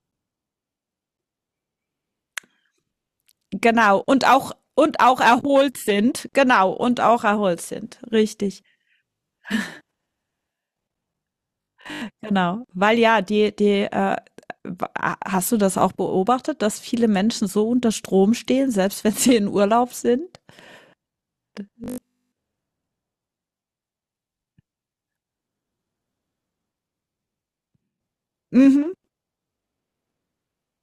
genau. Und auch, und auch erholt sind. Genau, und auch erholt sind. Richtig, genau. Weil ja, die, die, äh, hast du das auch beobachtet, dass viele Menschen so unter Strom stehen, selbst wenn sie in Urlaub sind? Mhm.